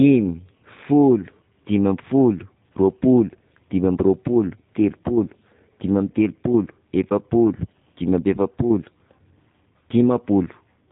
dimy, folo, dimy amby folo, roapolo, dimy amby roapolo, telopolo, dimy amby telopolo, efapolo, dimy amby efapolo, dimapolo,